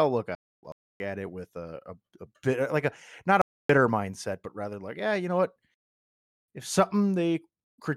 look, at it with a, a, a bit like a not bitter mindset, but rather like, yeah, you know what, if something they